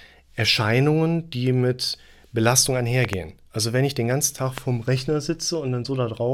Erscheinungen, die mit Belastung einhergehen. Also wenn ich den ganzen Tag vorm Rechner sitze und dann so da drauf